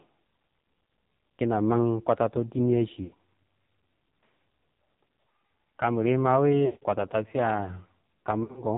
kina mang kwata tɔ dɪn yɛshɪ shɪ kə mɪ riim a wɪ kwatatɔ a fɪya kan mɪn kʊ